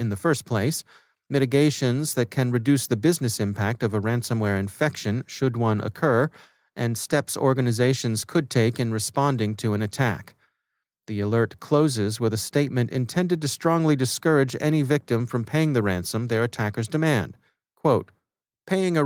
in the first place, mitigations that can reduce the business impact of a ransomware infection should one occur, and steps organizations could take in responding to an attack. The alert closes with a statement intended to strongly discourage any victim from paying the ransom their attackers demand. Quote, Paying a